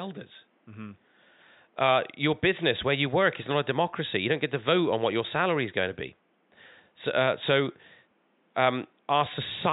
elders. Mm-hmm. Uh, your business where you work is not a democracy. You don't get to vote on what your salary is going to be. So, uh, so um, our